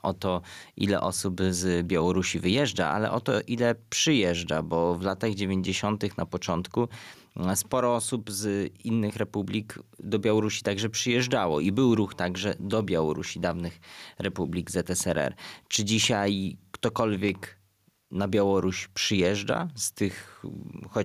o to, ile osób z Białorusi wyjeżdża, ale o to, ile przyjeżdża, bo w latach 90. na początku mm, sporo osób z innych republik do Białorusi także przyjeżdżało i był ruch także do Białorusi dawnych republik ZSRR. Czy dzisiaj ktokolwiek na Białoruś przyjeżdża z tych